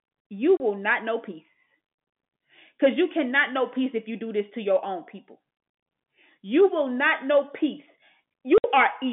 You will not know peace. Because you cannot know peace if you do this to your own people. You will not know peace. You are